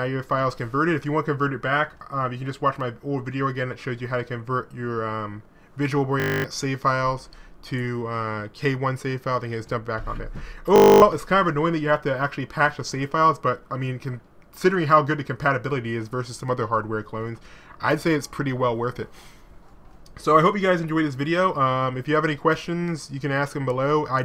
your file is converted. If you want to convert it back, um, you can just watch my old video again that shows you how to convert your um, Visual Boy Advanced save files to uh, K1 save file, then you just dump back on it. Overall, it's kind of annoying that you have to actually patch the save files, but I mean, considering how good the compatibility is versus some other hardware clones, I'd say it's pretty well worth it. So I hope you guys enjoyed this video. Um, if you have any questions, you can ask them below. I